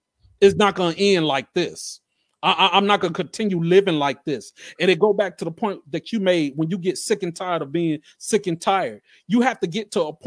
It's not going to end like this. I, am not going to continue living like this. And it go back to the point that you made when you get sick and tired of being sick and tired. You have to get to a